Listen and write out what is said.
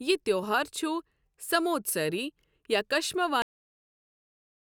یہ تہوار چھُ سموتساری یا کشماوانی